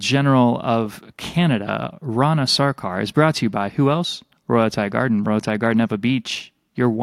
General of Canada, Rana Sarkar, is brought to you by who else? Royal Thai Garden, Royal Thai Garden Ewa Beach, your one